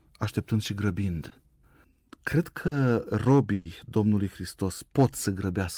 așteptând și grăbind, Cred că robii Domnului Hristos pot să grăbească